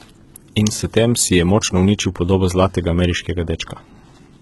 In s tem si je močno uničil podobo zlatega ameriškega dečka.